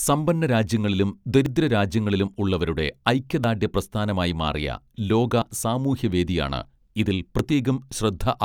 സമ്പന്ന രാജ്യങ്ങളിലും ദരിദ്ര രാജ്യങ്ങളിലും ഉള്ളവരുടെ ഐക്യദാർഢ്യ പ്രസ്ഥാനമായി മാറിയ ലോക സാമൂഹ്യവേദിയാണ് ഇതിൽ പ്രത്യേകം ശ്രദ്ധ